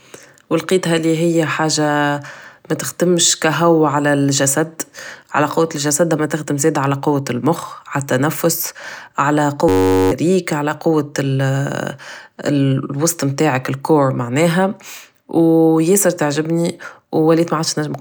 و لقيتها هي حاجة متخدمش اكاهو على الحسد اما تخدم زادا على قوة المخ ع تنفس على قوة رواليك على قوة الوسط متاعك corps معناها و ياسر تعجبني و وليت معادش نجم